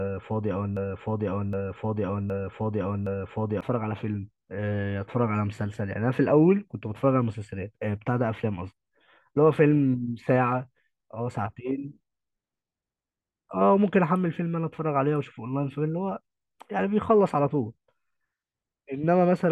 فاضي او ان اتفرج على فيلم آه اتفرج على مسلسل يعني انا في الاول كنت بتفرج على مسلسلات آه بتاع ده افلام قصدي اللي هو فيلم ساعه اه ساعتين اه ممكن احمل فيلم انا اتفرج عليه واشوفه اونلاين فيلم اللي هو يعني بيخلص على طول انما مثلا